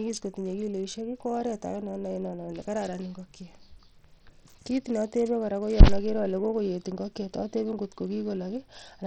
kotinye kiloisiek ko oretage neonoen ale kararan ingokyeet. Kit neotebe kora ko yon agere alee kokoyeet ingokyeet atebe angot ko kikoloogu